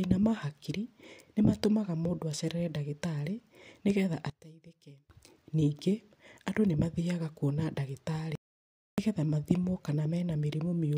Mathĩna ma hakiri, nĩ matũmaga mũndũ acerere ndagĩtarĩ nĩgetha ateithĩke. Ningĩ, andũ nĩ mathiaga kuona ndagĩtarĩ getha mathimwo kana mena mĩrimu mĩũru